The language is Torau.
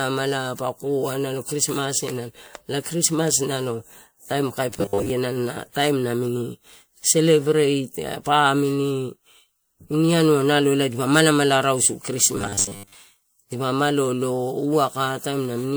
malamala, pa koa, nalo krismasiai. Elae krismas nalo taim kae pekoia nalo na taim namini, selebrete, pamili, ini anua, nalo malamala rausu krismasia, dipa malolo, waka dipa, io,